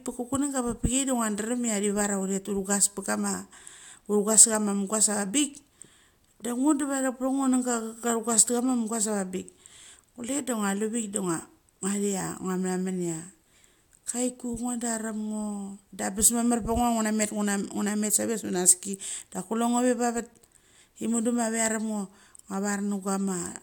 pechunanga avapik chia da ngua deren chia thiva chia uthet uthu gas pechama amugas avanbik, da ngo da avathek pacha ngo nenga cha thugas tachama mugas avanbik. Kule de ngua lavik da ngua thi ngia mathamonn thia choiku ngua darem ngo da angebes mamar pecha ngo ngua na met. Save chia sunaski. Dak kule ngo ve vavet imandu ma nguare arem ngo. Ngu a var na guama